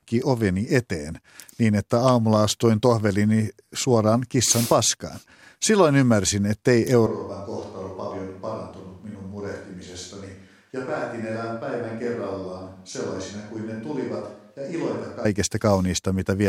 kakki oveni eteen, niin että aamulla astuin tohvelini suoraan kissan paskaan – Silloin ymmärsin, ettei Euroopan kohtalo paljon parantunut minun murehtimisestani ja päätin elää päivän kerrallaan sellaisina kuin ne tulivat ja iloita kaikesta kauniista, mitä